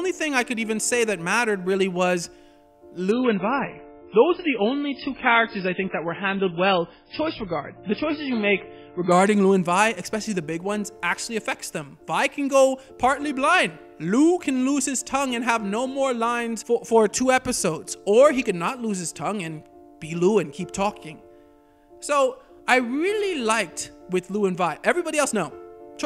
thing I could even say that mattered really was Lou and Vi. Those are the only two characters I think that were handled well choice regard. The choices you make regarding Lu and Vi, especially the big ones, actually affects them. Vi can go partly blind. Lu can lose his tongue and have no more lines for, for two episodes. Or he could not lose his tongue and be Lu and keep talking. So I really liked with Lu and Vi. Everybody else, no.